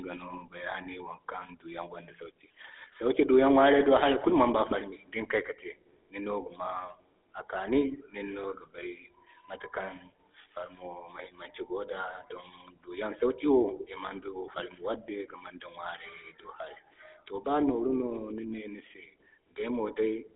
iŋga se bayani wo kan duyan gonda sauki. Sauki du Yan ŋwarey do hara kulu man ba farmi din Kay ka te, nino ga ma a kaani nino ga bay mata kan farmo mahimmanci go da. Du yan sauki wo ayman du farmi wande gamen da ŋwaray do haray. To ba nooru no nine ni se daymo day